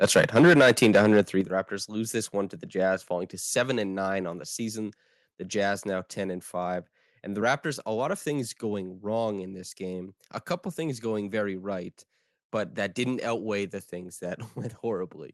That's right. 119 to 103. The Raptors lose this one to the Jazz, falling to 7 and 9 on the season. The Jazz now 10 and 5. And the Raptors, a lot of things going wrong in this game, a couple things going very right, but that didn't outweigh the things that went horribly.